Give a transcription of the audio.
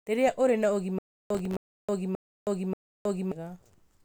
Rĩrĩa ũrĩ na ũgima mwega.